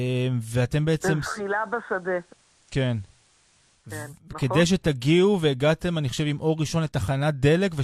ואתם בעצם... בזחילה בשדה. כן. כן, נכון? כדי שתגיעו, והגעתם, אני חושב, עם אור ראשון לתחנת דלק,